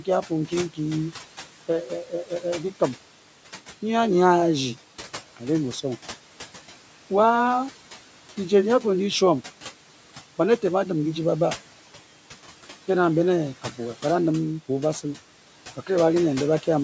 nkyi aky nkyi n byi e e e kyi Kim, a-ryi a-ryii busong wa dyije ndyi aku ndyi dyi-shwom bwan eten ba-dim kyiji ba-ba ke na mbe ne akpuga ba-danim bobwasing ba kye kambe